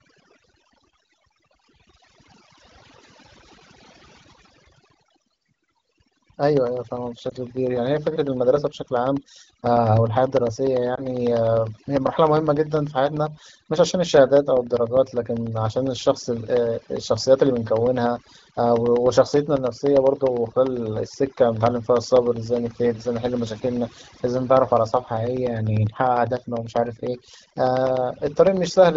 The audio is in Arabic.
ايوه ايوه فاهمة بشكل كبير يعني هي فكره المدرسه بشكل عام آه، او الحياه الدراسيه يعني آه، هي مرحله مهمه جدا في حياتنا مش عشان الشهادات او الدرجات لكن عشان الشخص ال- آه، الشخصيات اللي بنكونها آه، و- وشخصيتنا النفسيه برضو خلال السكه بنتعلم فيها الصبر ازاي نجتهد ازاي نحل مشاكلنا ازاي نتعرف على اصحاب حقيقيه يعني نحقق هدفنا ومش عارف ايه آه، الطريق مش سهل